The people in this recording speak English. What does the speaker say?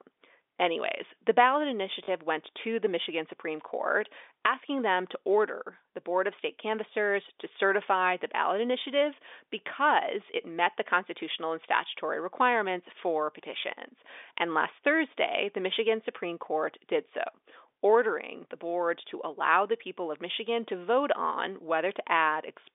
Anyways, the ballot initiative went to the Michigan Supreme Court, asking them to order the Board of State Canvassers to certify the ballot initiative because it met the constitutional and statutory requirements for petitions. And last Thursday, the Michigan Supreme Court did so, ordering the board to allow the people of Michigan to vote on whether to add